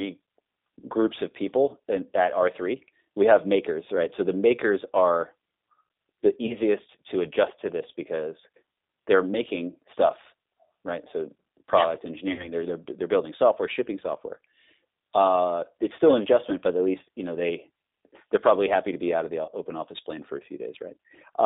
groups of people in, at R3. We have makers, right? So the makers are the easiest to adjust to this because they're making stuff, right? So product yeah. engineering, they're, they're they're building software, shipping software. Uh, it's still an adjustment, but at least you know they they're probably happy to be out of the open office plane for a few days, right?